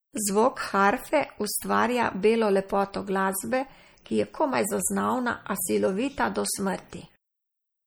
Zvok harfe ustvarja belo lepoto glasbe, ki je komaj zaznavna, a silovita do smrti.